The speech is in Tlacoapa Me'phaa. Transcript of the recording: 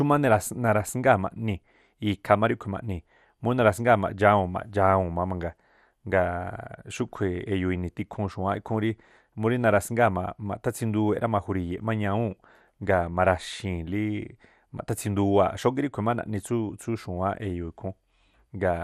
xúmá narasngaa̱ ma̱ꞌnii̱ ikhaa má ríꞌkhui̱ ma̱ꞌnii̱, mú narasgáa̱ maꞌdxawuu̱n, maꞌdxawuu̱n má mangaa, ga̱a̱ꞌ xúꞌkhui̱ e̱yo̱o̱ ini̱ tikhuun xu̱wáánꞌ ikhúún rí murí narasngáa̱ maꞌ maꞌthátsinduwé rá, majuri̱ye̱ꞌ má ñawúu̱nꞌ ngaa̱ maraxi̱i̱nlí maꞌthátsínduwaa̱ꞌ xógí má ríꞌkhui̱ naꞌni tsúú tsú xu̱wáán e̱yo̱o̱ ikhúún. Ga̱a̱